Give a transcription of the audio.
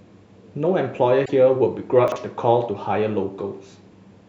no employer here would begrudge the call to hire locals